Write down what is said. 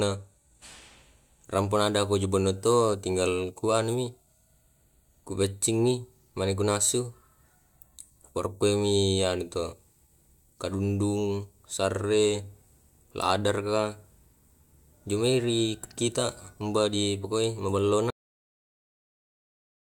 rampona dako jo banua to tinggal ku anu mi ku paccingi mane kunasu ku parokkoi mi anu to kadundung sarre lada raka jomairi kita umba dipakuai maballona